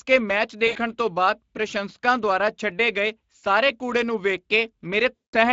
match ਦੇਖਣ ਤੋਂ ਬਾਅਦ ਪ੍ਰਸ਼ੰਸਕਾਂ ਦੁਆਰਾ ਛੱਡੇ ਗਏ ਸਾਰੇ ਕੂੜੇ ਨੂੰ ਵੇਖ ਕੇ ਮੇਰੇ ਸਹਿਣ